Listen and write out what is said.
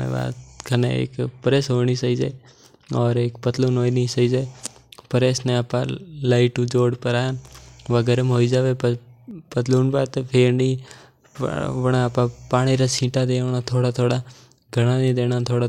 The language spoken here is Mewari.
प्रेस चाहिजे बन्नरे बाद में बिजली जोइजै। प्रेस ने लाइट हु जोड़ पड़ी वा गरम हु जावै ज्ञां पटलून माथे फेरनी पाछे पानी रा छींटा देवना ताकि वां